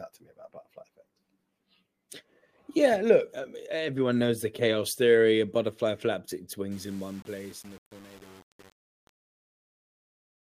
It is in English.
out to me about Butterfly Effect. Yeah, look, I mean, everyone knows the chaos theory. A butterfly flaps its wings in one place and a tornado is created somewhere else. It's essentially a